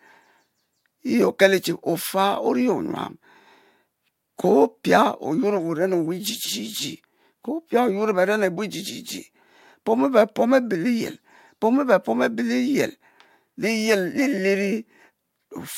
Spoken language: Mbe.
ye okelo che ofa ori nyuam ke ofia o’yuor wuren o’we rididi, ke ofia oyuor le beren abue ji ji ji, pomo bepom abe liyel’pomo belom abe liyel. liyel li li ri le o’fa